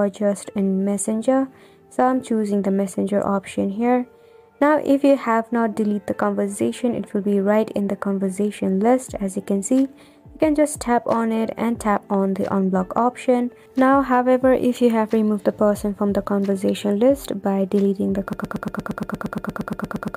or just in Messenger. So I'm choosing the Messenger option here. Now if you have not deleted the conversation, it will be right in the conversation list as you can see. You can just tap on it and tap on the unblock option. Now however, if you have removed the person from the conversation list by deleting the